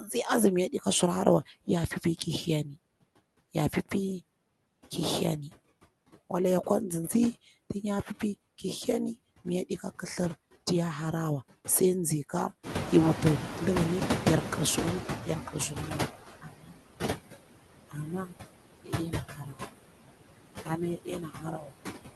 nzi azi mi yaɗi ka sur horawa ya pipi ki heni, ya pipi ki heni, wala ya kwa nzinzi tin ya pipi ki heni, mi yaɗi ko kithlir ti ya harawa, sai tsika mdigini yar kir mdigini ki mdi gini wa, ana ana yana harawa, ana yadina harawa.